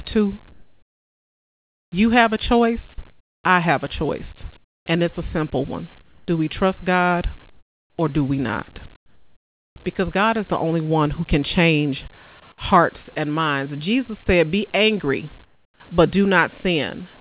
too. You have a choice. I have a choice. And it's a simple one. Do we trust God or do we not? because God is the only one who can change hearts and minds. Jesus said, Be angry, but do not sin.